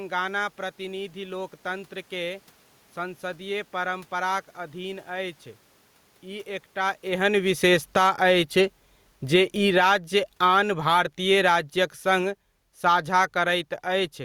तेलंगाना प्रतिनिधि लोकतन्त्र के सन्सदीय परम्पराक अधीन अछि, ई एकटा एहन विशेषता अछि, जे ई राज्य आन भारतीय राज्यक सङ्ग साझा करैत अछि।